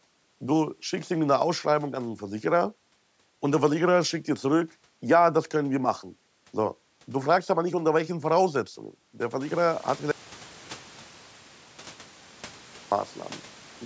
Du schickst ihm eine Ausschreibung an den Versicherer und der Versicherer schickt dir zurück, ja, das können wir machen. So. Du fragst aber nicht, unter welchen Voraussetzungen. Der Versicherer hat vielleicht Sicherungsmaßnahmen, eine